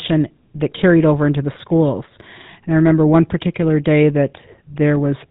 that carried over into the schools. And I remember one particular day that there was